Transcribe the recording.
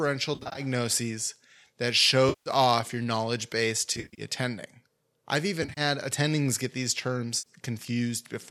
differential diagnosis that shows off your knowledge base to the attending. I've even had attendings get these terms confused before.